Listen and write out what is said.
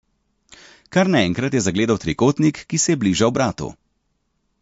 Kar naenkrat je zagledal trikotnik, ki se je bližal bratu.